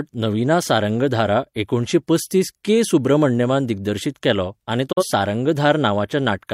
'नविना सारंगाधारा' एकुणशें पस्तीस के. सुब्रमण्यमान दिग्दर्शित केलो आनी सारंगाधार नांवाच्या नाटका